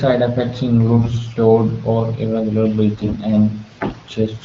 side effects include slowed or irregular breathing and chest